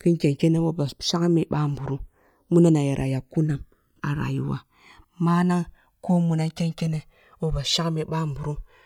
kin ken kene woh ba shangme ъanburum munana yara yak kunam arauwa manang ko munam ya ken kenen woh wah shangme banburum